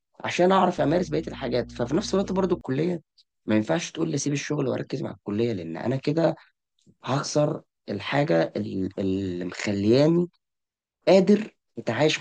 عشان اعرف امارس بقيه الحاجات ففي نفس الوقت برضو الكليه ما ينفعش تقول لي سيب الشغل واركز مع الكليه لان انا كده هخسر الحاجه ال- اللي مخلياني قادر اتعايش